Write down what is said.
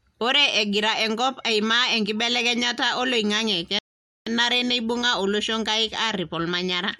ore egira enkop aima enkibelekenyata oloingange kenare neibunga olosho nkaik arip olmanyara.